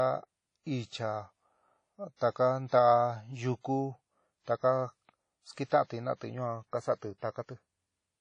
ichá, taka nta'a yukú, taká sketa'anti jina'atɨ ñua ka sa'atɨ takátɨ.